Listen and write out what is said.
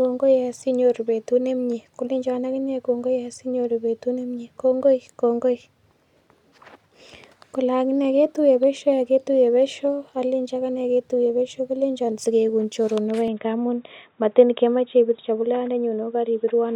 "kongoi eeh, sinyoru betut nemyee" Kolenchon ak inee "kongoi eeh sinyoru betut nemyee, kongoi" "kongoi" Kole ak inee:"ketuiye besho" Alenji ak anee :"ketuiye besho" Kolenchon "sikeigun choronok any ngamun motin kemoche ibirchi abuleyondeng'ung ago koribirwon